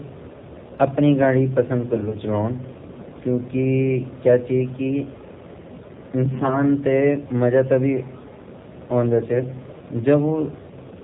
बाटिन मैं मतलब पसंद ता इन ची की अप्रु चलांडो ता शौक ची उता शौक ची पर जु हमारा सेफ्टी दृष्टि से देखो